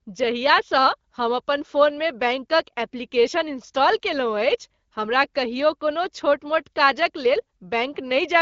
जहियासँ हम अपन फोनमे बैंकक एप्लीकेशन इंस्टॉल कयलहुँ अछि, हमरा कहियो कोनो छोट मोट काजक लेल बैंक नहि जाय